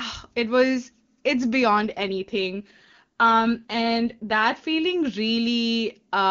ah, it was it's beyond anything. Um, and that feeling really, uh,